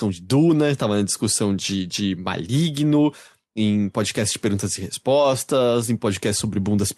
de Duna, tava na discussão de, de Maligno, em podcasts de perguntas e respostas, em podcast sobre bundas